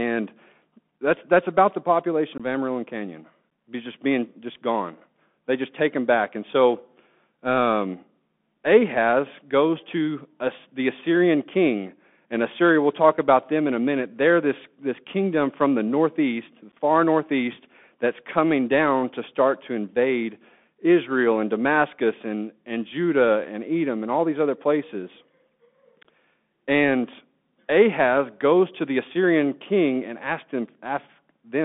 And that's, that's about the population of Amarillo Canyon, be just being just gone they just take him back. And so um, Ahaz goes to the Assyrian king. And Assyria, we'll talk about them in a minute. They're this, this kingdom from the northeast, the far northeast, that's coming down to start to invade Israel and Damascus and, and Judah and Edom and all these other places. And Ahaz goes to the Assyrian king and asks, him, asks them